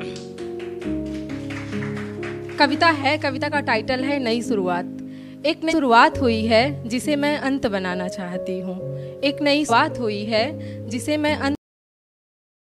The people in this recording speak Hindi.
कविता है कविता का टाइटल है नई शुरुआत एक नई शुरुआत हुई है जिसे मैं अंत बनाना चाहती हूँ एक नई शुरुआत हुई है जिसे मैं अंत